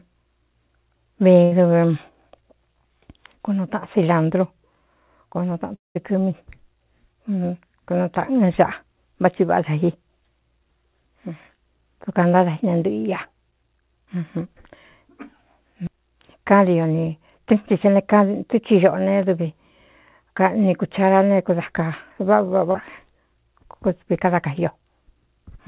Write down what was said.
dv kunuu taꞌan cilantro konuu taꞌan tɨntɨɨkɨ́mí kunutaꞌɨn saꞌa vátsi váꞌá dā iduka ntáda inantɨꞌɨ i ñakán di o n tɨ́n tsi ne kaa tɨ́ tsi xoꞌo ne dvi kani kūchara neé kuda kaváꞌa váꞌa váꞌakkodvi káda kai